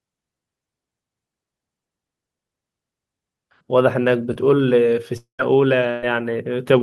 واضح إنك بتقول في أولى يعني طب